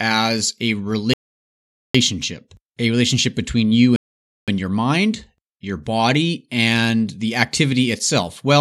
as a relationship, a relationship between you and your mind, your body, and the activity itself. Well,